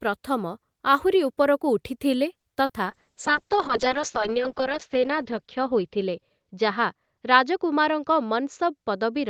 ପ୍ରଥମ ଆହୁରି ଉପରକୁ ଉଠିଥିଲେ ତଥା ସାତହଜାର ସୈନ୍ୟଙ୍କର ସେନାଧ୍ୟକ୍ଷ ହୋଇଥିଲେ, ଯାହା ରାଜକୁମାରଙ୍କ ମନ୍‌ସବ୍‌ ପଦବୀର